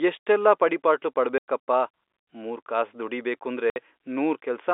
ಎಷ್ಟೆಲ್ಲ ಪಡಿಪಾಟ್ಲು ಪಡ್ಬೇಕಪ್ಪ, ಮೂರ್ಕಾಸ್ ದುಡೀಬೇಕೂಂದ್ರೆ ನೂರ್ ಕೆಲ್ಸ